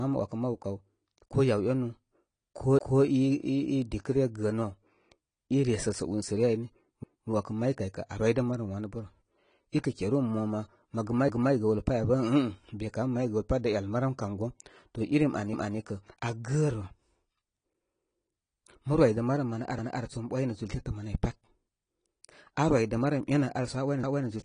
mə ‘wakə mabu kaw ko yaw énu, ko i, i, i dikə ryə gəənu áw, ire səsə únsə ryə áy ni, mən ‘way kə may kay kə aa rwidə marəm wanə bə rə. ikə keru ən mo ma makə may gəwlə páya bə ən min min be ká be may gəwlə páy rə dá ‘yəl marəm kam goŋ. To irim ami kə aa gərə. Mə rwidə ma nəm manə arso mə ‘waynə zúl tétə manə áy, pat. A rwidə marəm énə arso aa